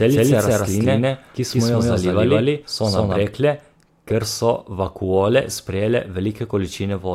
Celice rastline, ki smo jo zalivali, so nabrekle, ker so vakuole sprejele velike količine